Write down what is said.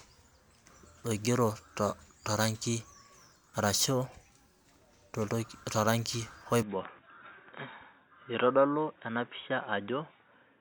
oingero toranki oibor. itodolu ena pisha ajo